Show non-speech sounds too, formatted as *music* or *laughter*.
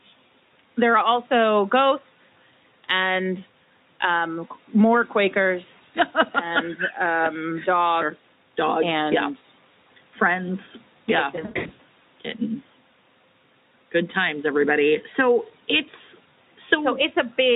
there are also ghosts and um, more quakers *laughs* and um, dogs sure. dogs and yeah friends yeah, Kittens. right. Kittens. Good times, everybody. So it's so so it's a